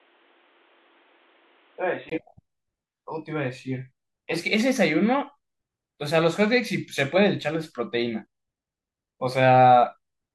Te iba a decir, ¿cómo te iba a decir? Es que ese desayuno, o sea, los hot cakes si se puede echarles proteína. O sea,